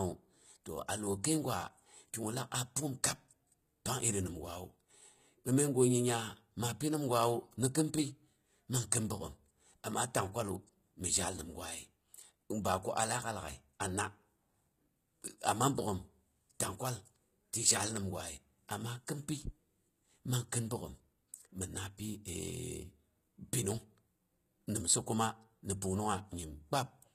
hawu. To a loy kai gwa ki guh lak a punghum kab pang iri nimgwawu. Ni mai guh nyiya mapi nimgwa wu ni khinpi mang khin bogghom, amma taan kwallu mi jal ningwa ye, ba ku alakha laaghai anna. Amma bogghom taangkwal ti jal nimgwa ye. Amma khinpyi mang khin bogghom mhinna pi pinnung nimsi kuma ni pung nung ha nyim. Kpab